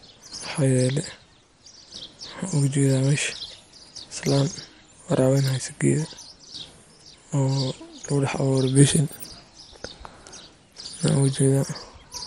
ayaa lagu dhex beeraa, iyadoo la hubinayo in carradu si fiican u qoyan tahay laakiin aanay biyuhu dul istaagin.